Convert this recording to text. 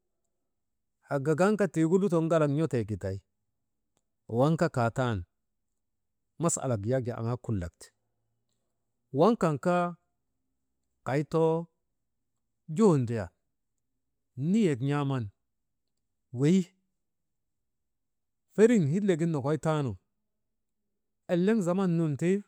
haa gagan kaa tiigu lutok ŋalak n̰otee giday waŋ kaa katan masalak aŋaa kulak ti. Waŋ too juhut ndriya niyek n̰aaman weyi. Feriŋ hillegin nokoy taanu eleŋ zaman nun ti,